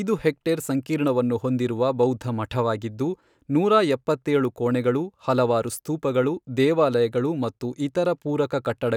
ಐದು ಹೆಕ್ಟೇರ್ ಸಂಕೀರ್ಣವನ್ನು ಹೊಂದಿರುವ ಬೌದ್ಧ ಮಠವಾಗಿದ್ದು, ನೂರಾ ಎಪ್ಪತ್ತೇಳು ಕೋಣೆಗಳು, ಹಲವಾರು ಸ್ತೂಪಗಳು, ದೇವಾಲಯಗಳು ಮತ್ತು ಇತರ ಪೂರಕ